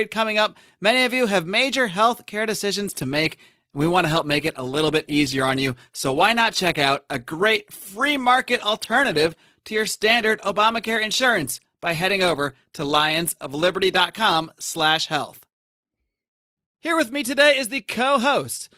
coming up, many of you have major health care decisions to make we want to help make it a little bit easier on you. So why not check out a great free market alternative to your standard Obamacare insurance by heading over to lionsofliberty.com/health. Here with me today is the co-host